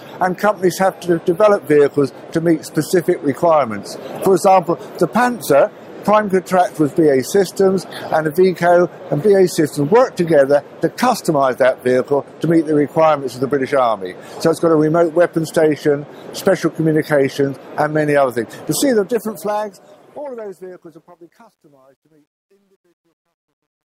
and companies have to develop vehicles to meet specific requirements. For example, the Panther prime contract was BAE Systems and Iveco and BAE Systems worked together to customise that vehicle to meet the requirements of the British Army. So it's got a remote weapon station, special communications and many other things. You see the different flags, all of those vehicles are probably customised to meet individual customers'